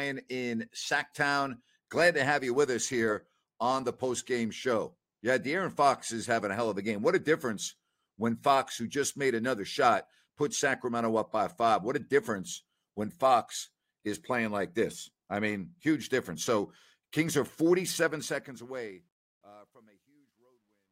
in Sactown. Glad to have you with us here on the post game show. Yeah, De'Aaron Fox is having a hell of a game. What a difference when Fox, who just made another shot, put Sacramento up by five. What a difference when Fox is playing like this. I mean, huge difference. So Kings are 47 seconds away uh, from a huge road win